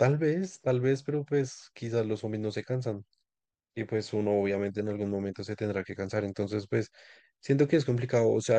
tal vez, tal vez, pero pues quizás los zombies no se cansan. Y pues uno obviamente en algún momento se tendrá que cansar. Entonces, pues siento que es complicado. O sea,